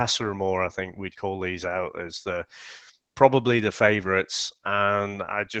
Casa Amor, I think we'd call these out as the probably the favourites, and I